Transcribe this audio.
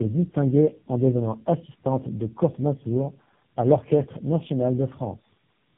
distinguée en devenant assistante de Kurt Masur à l'Orchestre National de France.